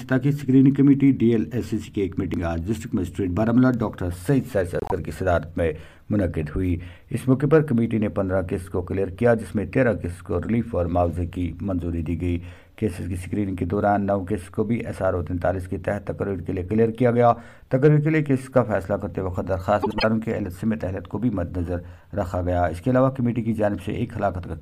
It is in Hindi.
सतह की screening committee D L S C C की एक मीटिंग आज district magistrate Baramulla doctor Saeed सैस असगर की सदारत में मुनद हुई इस मौके पर कमेटी ने पंद्रह केस को क्लियर किया जिसमें तेरह केस को रिलीफ और मुआवजे की मंजूरी दी गई केसेस की स्क्रीनिंग के दौरान नौ केस को भी एस आर ओ तैंतालीस के तहत तकरीर के लिए क्लियर किया गया तकरीर के लिए केस का फैसला करते वक्त दरखास्त गुजारों के अहल सिमत तहलत को भी मद्देनजर रखा गया इसके अलावा कमेटी की जानब से एक हलाकत का